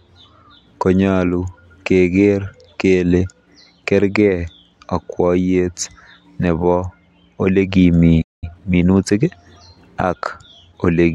konyolu keger kele kerge akwoyet nebo olekimi minutik ak kole